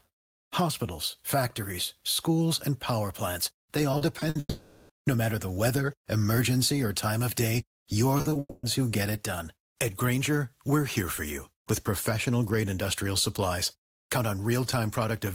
Hospitals, factories, schools, and power plants, they all depend No matter the weather, emergency, or time of day, you're the ones who get it done. At Grainger, we're here for you with professional grade industrial supplies. Count on real time product